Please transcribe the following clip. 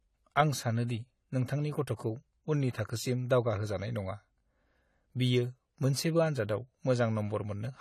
आं सानो दि नोंथांनि गथ'खौ उन्नि थाखोसिम दावगाहोजानाय नङा। बियो मोनसेबो आनजादाव मोजां नम्बर मोननो